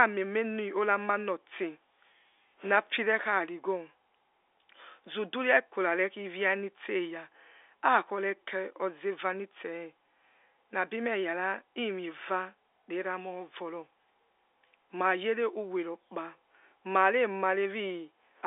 amiemeni oramonotse nafinekharigno zuturiekongrekhiwini seye akhoreke ozevanise näbimewerya imo eva revamokoro mayereqwerokpa maremare wiatasa